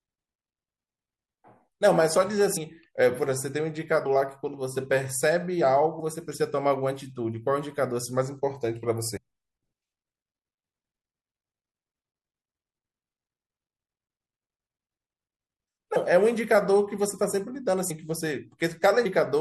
Não, mas só dizer assim, é, por exemplo, você tem um indicador lá que quando você percebe algo, você precisa tomar alguma atitude. Qual é o indicador assim, mais importante para você? Não, é um indicador que você está sempre lidando assim, que você, porque cada indicador,